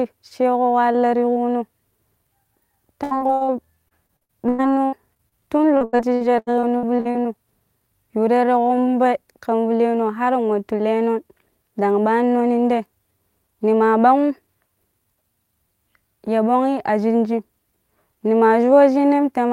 sheeko wahala ta kuuno, tanko baanno tun lokaci shi shadkeenon faleeno nyu tere komboi kan fulee no har watu leenon nde baano nong te ne ma bangum ya ɓongi a shinjim ni ma a shoji nim ta